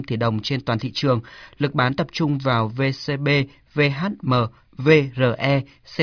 tỷ đồng trên toàn thị trường. Lực bán tập trung vào VCB, VHM, VRE,